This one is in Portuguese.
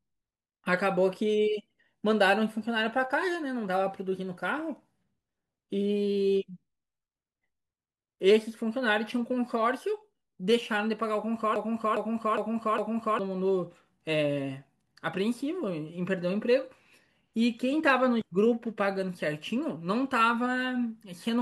Acabou que mandaram um funcionário para casa, né? Não dava produzir no carro. E esses funcionários tinham um consórcio, deixaram de pagar o consórcio todo mundo é, apreensivo em perder o emprego. E quem tava no grupo pagando certinho não tava sendo